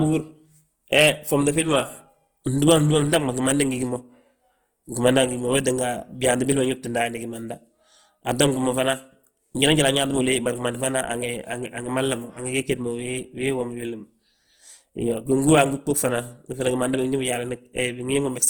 múgur, he ffomte filli ma fndúba, fndúba, fndaŋ ma gimandi ngi gí mo, gimanda wi gi gi mo. Wee tinga, byaanti billi ma nyóbti ndaani gimanda, atonɓi ma fana njaloo njali anyaanti be uleey bari gimanda fana; angi mahla angi gege mo wii womi willi ma. Iyoo, gingúwagug bóg fana, bég fana ndi gimanda bingi ñób mo megesi